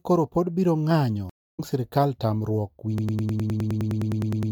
koro pod biro ng`anyo sirkal tamruok winjo